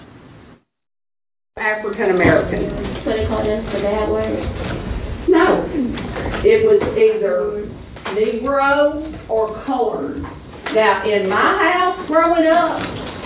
African American. So they call this the bad word? No. It was either Negro or colored. Now, in my house growing up,